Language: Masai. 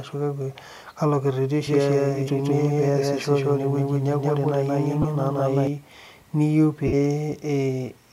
eyasishore tenewuji. Niaku ore naaji engeno naa naji niyieu peyie